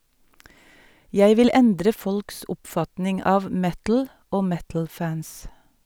Jeg vil endre folks oppfatning av metal og metal-fans.